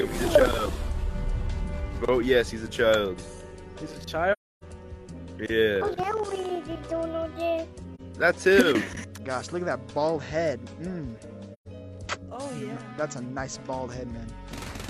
he's a child. Bro, yes, he's a child. He's a child? Yeah. Oh, don't know that. That's him. gosh, look at that bald head. Mm. Oh, yeah. That's a nice bald head, man.